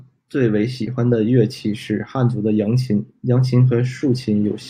最为喜欢的乐器是汉族的扬琴，扬琴和竖琴有